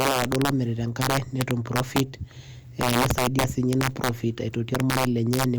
yiolo oladuo lomirita enkare netum profit ee nisaidia sinye ina profit aitoti ormarei lenye